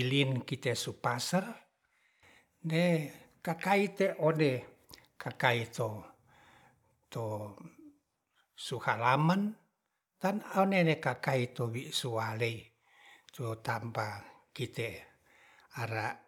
wilim kita supasa ne kakaite ode kakai to to suhalaman tan one ne kaka itu wisualei tu tampa kite ara